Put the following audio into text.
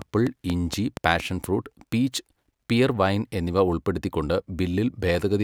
apple, ഇഞ്ചി, passion fruit, peach, pear wine എന്നിവ ഉൾപ്പെടുത്തിക്കൊണ്ട് ബില്ലിൽ ഭേദഗതി